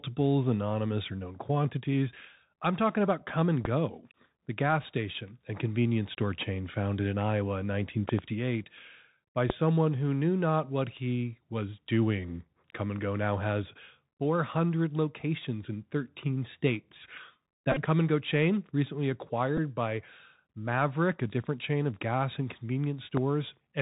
multiples, anonymous or known quantities. I'm talking about Kum and Go, the gas station and convenience store chain founded in Iowa in 1958 by someone who knew not what he was doing. Kum and Go now has 400 locations in 13 states. That Kum and Go chain, recently acquired by Maverick, a different chain of gas and convenience stores. And